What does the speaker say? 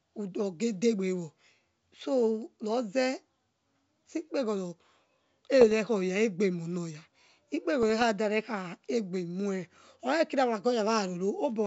udo egedegbewo so roze sti kpegoro ede rekhoya egbemut cniaya lepeghor ekhade rekha egbe mue okharekira wena gi onoya wamond